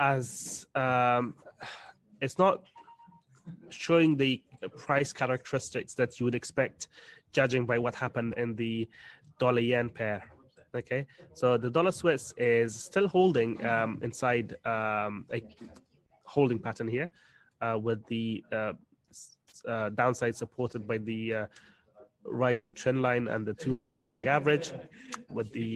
as um, it's not showing the price characteristics that you would expect, judging by what happened in the dollar yen pair. Okay, so the dollar Swiss is still holding um, inside um, a holding pattern here, uh, with the uh, uh, downside supported by the uh, rising trend line and the 200-day average, with the